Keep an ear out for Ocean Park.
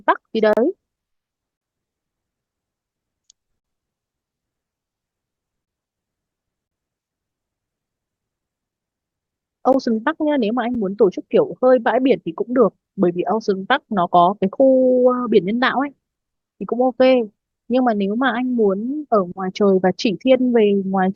Park gì đấy Ocean Park nha nếu mà anh muốn tổ chức kiểu hơi bãi biển thì cũng được bởi vì Ocean Park nó có cái khu ờ, biển nhân tạo ấy thì cũng ok nhưng mà nếu mà anh muốn ở ngoài trời và chỉ thiên về ngoài